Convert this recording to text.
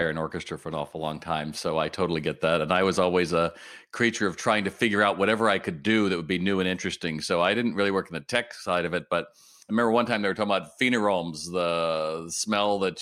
and orchestra for an awful long time so i totally get that and i was always a creature of trying to figure out whatever i could do that would be new and interesting so i didn't really work in the tech side of it but i remember one time they were talking about pheneromes the smell that